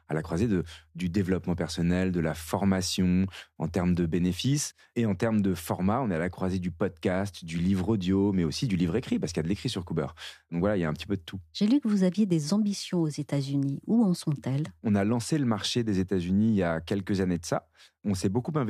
à la croisée du développement personnel, de la formation en termes de bénéfices et en termes de format. On est à la croisée du podcast, du livre audio, mais aussi du livre écrit, parce qu'il y a de l'écrit sur Cooper. Donc voilà, il y a un petit peu de tout. J'ai lu que vous aviez des ambitions aux États-Unis. Où en sont-elles On a lancé le marché des États-Unis il y a quelques années de ça. On s'est beaucoup